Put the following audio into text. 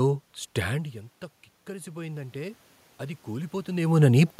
stand ఎంత కిక్కిరిసిపోయిందంటే, అది కూలిపోతుందేమోనని